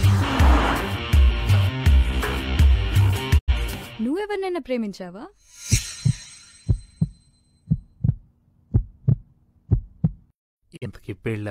నువ్వెవరినైనా ప్రేమించావా ఇంతకీ